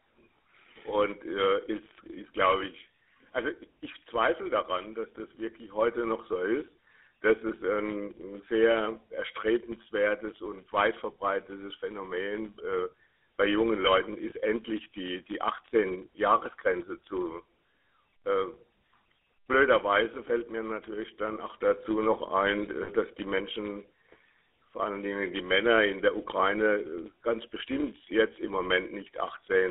und äh, ist, ist glaube ich, also ich zweifle daran, dass das wirklich heute noch so ist, dass es ein, ein sehr erstrebenswertes und weit verbreitetes Phänomen äh, bei jungen Leuten ist, endlich die, die 18-Jahresgrenze zu. Äh, blöderweise fällt mir natürlich dann auch dazu noch ein, äh, dass die Menschen vor allen Dingen die Männer in der Ukraine äh, ganz bestimmt jetzt im Moment nicht 18